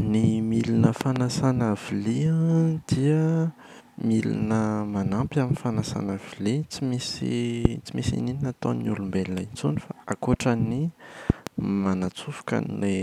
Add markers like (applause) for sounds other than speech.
Ny milina fanasana vilia an (hesitation) dia (hesitation) milina manasa amin’ny fanasana vilia, tsy misy (hesitation) tsy misy ininona ataon’ny olombelona intsony fa- ankoatra ny (hesitation) m-manatsofoka an’ilay